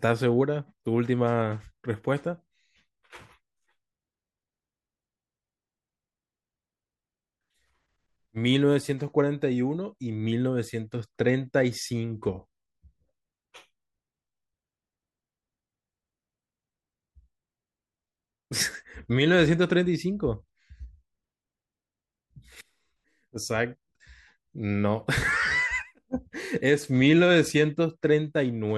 ¿Estás segura? Tu última respuesta. mil novecientos cuarenta y uno y y mil mil novecientos novecientos treinta treinta cinco ¿mil novecientos treinta y cinco Exacto. No, es mil novecientos treinta Y,